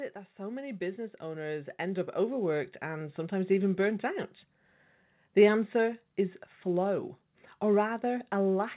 it that so many business owners end up overworked and sometimes even burnt out? The answer is flow, or rather, a lack